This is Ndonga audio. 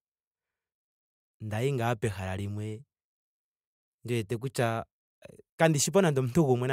ndayi ngaa peha limwe ndi wete kutya kandi shipo nando omuntu gumwe